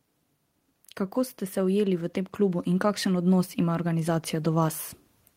Kako ste se ujeli v tem klubu in kakšen odnos ima organizacija do vas?